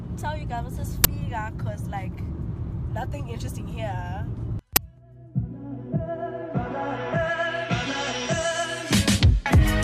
tell you guys this figure because like nothing interesting here.